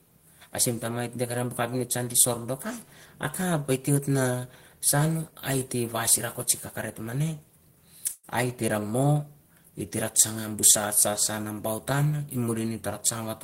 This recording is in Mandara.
ah same time haiteclik ranh buh capnist hateh sorh doh kai, akaph hait teh wohot nah sanh, hai yeteh wai shi rakot shi charet tah mah neh. Haiyet tahmoh, gitarah tsang han buh sha sha nambaut han murri nih tah tsang who tah